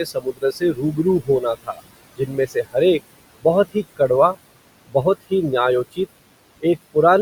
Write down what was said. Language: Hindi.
समुद्र से रूबरू होना था, जिनमें से हरेक, बहुत ही कड़वा, बहुत ही न्यायोचित, एक पुराने